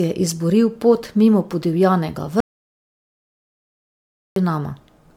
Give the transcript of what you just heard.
je izboril pot mimo podivjanega proti nama.